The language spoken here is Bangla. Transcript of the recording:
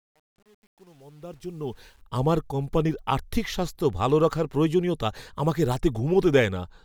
অর্থনৈতিক কোনও মন্দার জন্য আমার কোম্পানির আর্থিক স্বাস্থ্য ভালো রাখার প্রয়োজনীয়তা আমাকে রাতে ঘুমোতে দেয় না।